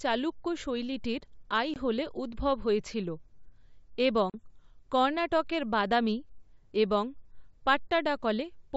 চালুক্য শৈলীটির আইহোলে উদ্ভব হয়েছিল, এবং কর্ণাটকের বাদামি এবং পাট্টাডাকলে